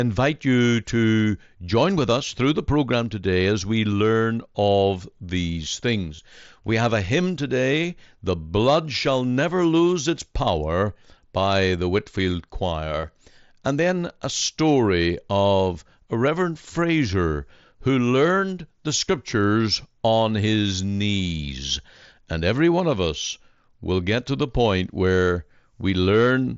invite you to join with us through the program today as we learn of these things. We have a hymn today, The Blood Shall Never Lose Its Power by the Whitfield Choir. And then a story of Reverend Fraser who learned the scriptures on his knees. And every one of us will get to the point where we learn